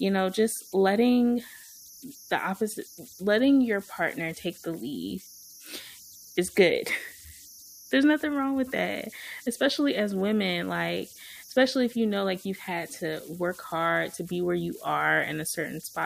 You know, just letting the opposite, letting your partner take the lead is good. there's nothing wrong with that especially as women like especially if you know like you've had to work hard to be where you are in a certain spot